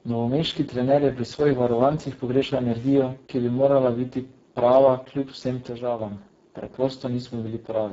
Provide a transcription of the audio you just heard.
Novomeški trener je pri svojih varovancih pogrešal energijo, ki bi morala biti prava kljub vsem težavam: "Preprosto nismo bili pravi.